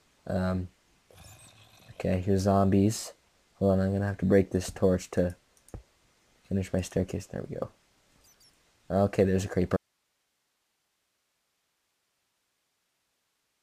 Um. Okay, here's zombies. Hold on, I'm gonna have to break this torch to finish my staircase. There we go. Okay, there's a creeper.